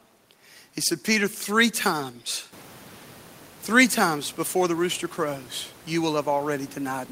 He said, Peter, three times, three times before the rooster crows, you will have already denied